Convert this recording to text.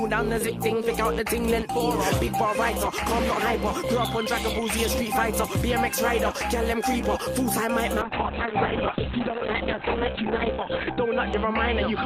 all down the zip thing, pick out the ting, then aura. Big bar writer, calm, not hyper, grew up on Dragabuzi a street fighter, BMX rider, gal them creeper, full time white man, part time grinder. If you don't like me, I don't like you neither. Don't like the reminder, you